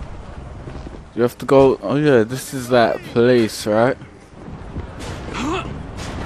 You have to go. Oh, yeah, this is that place, right?